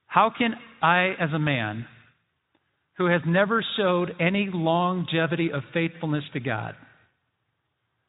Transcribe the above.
how can I, as a man who has never showed any longevity of faithfulness to God,